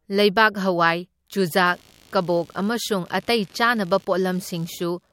ꯂꯩꯕꯥꯛꯍꯋꯥꯏ, ꯆꯨꯖꯥꯛ ꯀꯕꯣꯛ ꯑꯃꯁꯨꯡ ꯑꯇꯩ ꯆꯥꯅꯕ ꯄꯣꯠꯂꯝꯁꯤꯡꯁꯨ